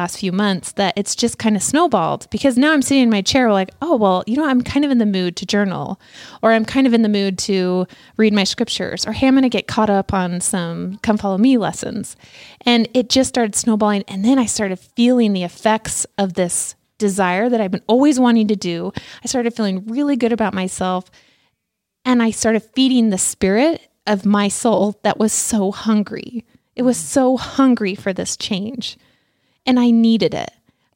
last few months that it's just kind of snowballed because now I'm sitting in my chair like, oh, well, you know, I'm kind of in the mood to journal or I'm kind of in the mood to read my scriptures or hey, I'm going to get caught up on some come follow me lessons. And it just started snowballing. And then I started feeling the effects of this desire that I've been always wanting to do. I started feeling really good about myself. And I started feeding the spirit of my soul that was so hungry. It was so hungry for this change. And I needed it.